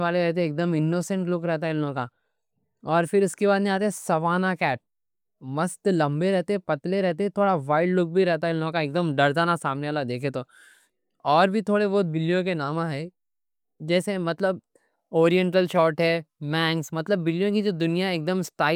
والے رہتے، اگدم اِنوسنٹ لُک رہتا ان لوگا۔ اور پھر اس کے بعد میں آتے ساوانا کیٹ، مست لمبے رہتے، پتلے رہتے، تھوڑا وائلڈ لُک بھی رہتا ان لوگا، اگدم ڈر جانا سامنے والا دیکھے تو۔ اور بھی تھوڑے بہت بلیوں کے نام ہیں، جیسے مطلب اورینٹل شارٹ ہیئر، مینکس، مطلب بلیوں کی جو دنیا اگدم اسٹائل